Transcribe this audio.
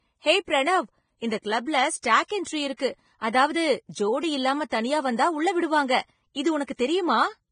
ஹே ப்ரணவ்! இந்த கிளப்ல stag entry இருக்கு, அதாவது ஜோடி இல்லாம தனியா வந்தா உள்ள விடுவாங்க, இது உனக்குத் தெரியுமா?